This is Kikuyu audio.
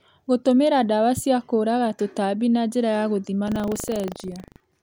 gũtũmĩra ndawa cia kũũraga tũtambi na njĩra ya gũthima na gũcenjia,